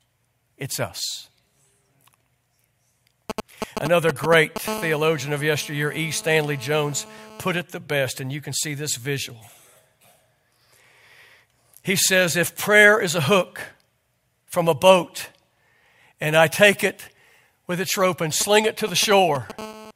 It's us. Another great theologian of yesteryear, E. Stanley Jones, put it the best, and you can see this visual. He says, If prayer is a hook from a boat, and I take it with its rope and sling it to the shore,